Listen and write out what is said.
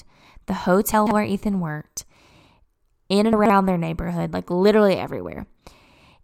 the hotel where Ethan worked, in and around their neighborhood, like literally everywhere.